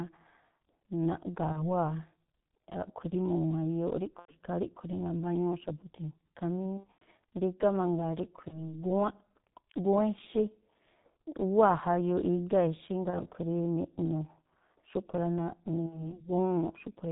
naꞌga̱a̱ wáa̱, a̱ꞌkhui̱ rí mu̱wa̱a̱n iyooꞌ ríꞌkhui̱. Ikhaa ríꞌkhui̱ rí nambáñúú xa̱bu̱ ithii̱. Khamí rígá mangaa ríꞌkhui̱ gúwánꞌ, gúwánꞌ exí, wáa̱ jayuuꞌ igáa̱ exí, jngáa̱ a̱ꞌkhui̱ rí mi̱ꞌnu̱ xúꞌkhui̱ rá, naꞌni gúwuunꞌ xúꞌkhui̱